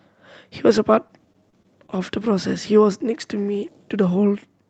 he was a part of the process he was next to me to the whole